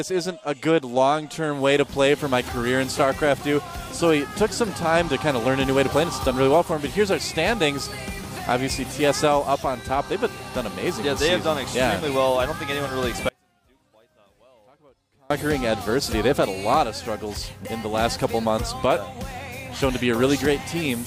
this isn't a good long term way to play for my career in StarCraft 2. So he took some time to kind of learn a new way to play, and it's done really well for him. But here's our standings. Obviously, TSL up on top. They've done amazing. Yeah, they have done extremely yeah. well. I don't think anyone really expected conquering adversity. They've had a lot of struggles in the last couple months, but shown to be a really great team.